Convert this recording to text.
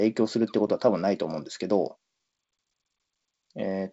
影響するってことは多分ないと思うんですけど、えー、っ